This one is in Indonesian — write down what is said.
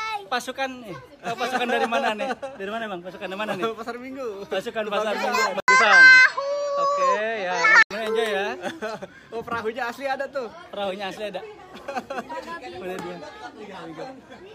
pasukan nih. Oh, pasukan dari mana nih? Dari mana bang? Pasukan dari mana nih? Pasar Minggu. Pasukan pasar Minggu bagusan. Oke ya, teman-teman enjoy ya. Oh perahunya asli ada tuh. Perahunya asli ada.